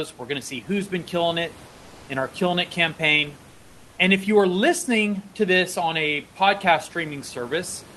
We're going to see who's been killing it in our Killing It campaign. And if you are listening to this on a podcast streaming service,